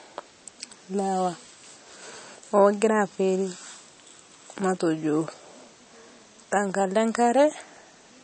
lewa ogira abik tenkalo enkare